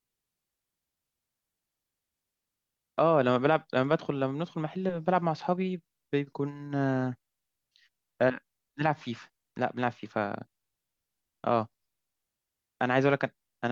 اه لما بلعب لما بدخل لما بندخل محل بلعب مع أصحابي بيكون آه... آه، بنلعب فيفا لا بنلعب فيفا اه انا عايز اقول لك انا أنا